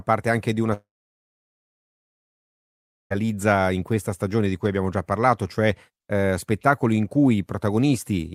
parte anche di una realizza in questa stagione di cui abbiamo già parlato, cioè eh, spettacoli in cui i protagonisti